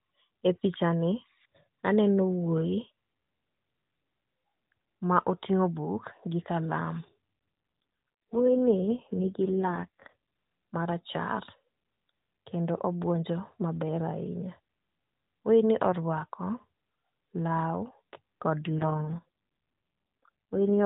e picha ni aneno wuoyi ma oting'o buk gi kalam. Wuoyi ni nigi lak marachar kendo obuonjo maber ahinya. Wuoyi ni orwako law kod long. Wuoyi ni